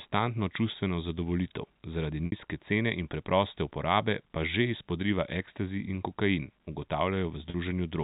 instantno čustveno zadovoljitev, zaradi nizke cene in preproste uporabe pa že izpodriva ekstazi in kokain, ugotavljajo v združenju